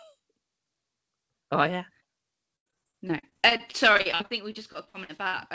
yeah no. Uh, sorry, I think we just got a comment about